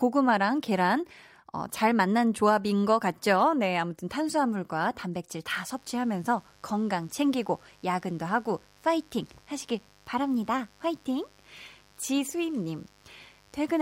고구마랑 계란, 어, 잘 만난 조합인 것 같죠? 네, 아무튼 탄수화물과 단백질 다 섭취하면서 건강 챙기고 야근도 하고 파이팅 하시길 바랍니다. 화이팅! 지수임님, 퇴근할